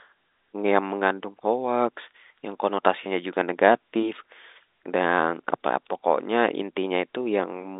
yang mengandung hoax, yang konotasinya juga negatif dan apa pokoknya intinya itu yang